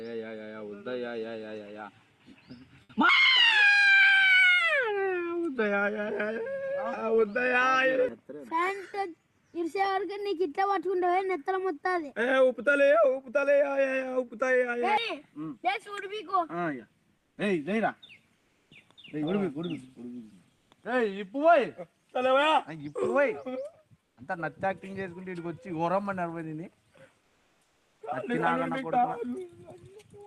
pant ఇరిసే వరకు నీకు ఇట్లా పట్టుకుంటావే నెత్తల మొత్తాది ఏ ఉపుతలే ఉపుతలే ఏయ్ అంతా నత్తి యాక్టింగ్ చేసుకుంటే ఇక్కడికి వచ్చి ఓరమ్మన్నారు పోయి